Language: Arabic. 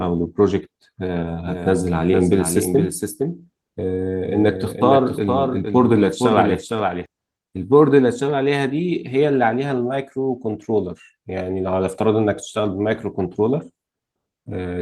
أو لبروجكت آه، هتنزل عليه إمبيدد سيستم آه، إنك تختار ال- البورد اللي هتشتغل عليها البورد اللي هتشتغل عليها دي هي اللي عليها المايكرو كنترولر يعني لو على افتراض إنك تشتغل بمايكرو كنترولر آه،